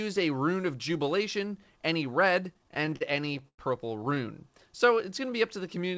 use a rune of jubilation, any red, and any purple rune. So it's going to be up to the community